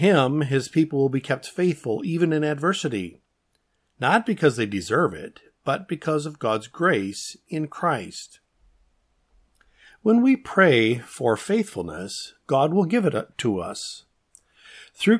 him, his people will be kept faithful even in adversity, not because they deserve it, but because of God's grace in Christ. When we pray for faithfulness, God will give it to us. Through